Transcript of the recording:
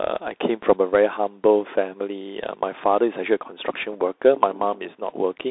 uh I came from a very humble family uh my father is actually a construction worker my mum is not working